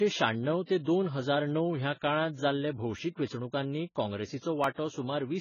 शाण्णव ते दोन हजार णव ह्या काळांत जाल्ले भौशीक वेंचणुकांनी काँग्रेसीचो वांटो सुमार वीस